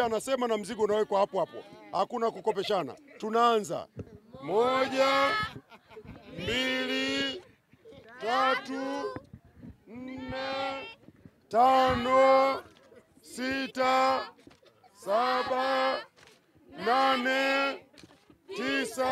anasema na mzigo unawekwa hapo hapo, hakuna kukopeshana. Tunaanza moja, mbili, tatu, nne, tano, sita, saba, nane, tisa